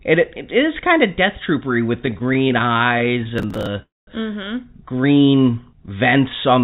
it it is kind of death troopery with the green eyes and the mm-hmm. green vents on